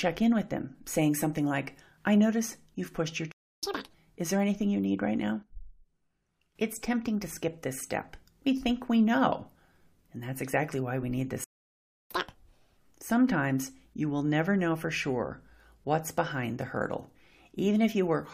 check in with them, saying something like, I notice you've pushed your chair back. Is there anything you need right now? It's tempting to skip this step. We think we know, and that's exactly why we need this step. Sometimes you will never know for sure what's behind the hurdle, even if you work